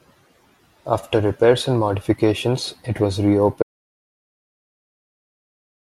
After repairs and modifications, it was reopened